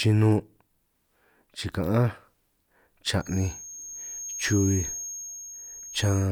chinun', chika'anj, cha'ninj, chubij, chan,